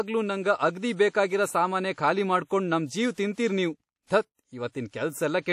ನಂಗ ಅಗ್ದೀ ಬೇಕಾಗಿರ ಸಾಮಾನೇ ಖಾಲಿ ಮಾಡ್ಕೊಂಡ್ ನಮ್ ಜೀವ್ ತಿನ್ತೀರ್ ನೀವ್..ಧತ್.. ಇವತ್ತಿನ್ ಕೆಲ್ಸೆಲ್ಲ